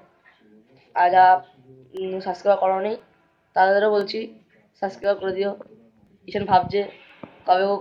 আর যারা সাবস্ক্রাইব করোনি তাদেরও বলছি সাবস্ক্রাইব করে দিও ভীষণ ভাবছে কবে গো